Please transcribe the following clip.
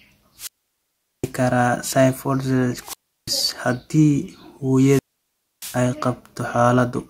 karaa serpiginous haddii hooyaday ay qabto xaaladdu?